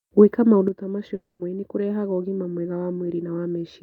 Gwĩka maũndũ ta macio hamwe nĩ kũrehaga ũgima mwega wa mwĩrĩ na wa meciria.